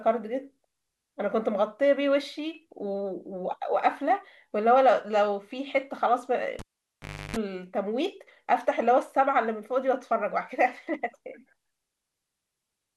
كارديجان انا كنت مغطيه بيه وشي و... و... وقافله واللي هو لو... لو في حته خلاص بقى التمويت افتح اللي هو السبعه اللي من فوق دي واتفرج وبعد كده أقفل.